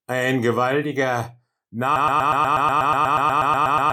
Ein gewaltiger Name,